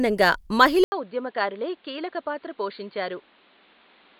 మహిళా ఊధ్యమకారులే కీలక పాత్ర పోషించారు.